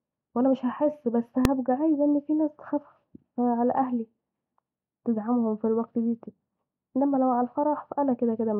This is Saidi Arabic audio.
وانا مش هحس بس هبقي عايزه أن في ناس تقف جنب اهلي في الوقت ديتي ، انما لو على الفرح ف أنا كده كده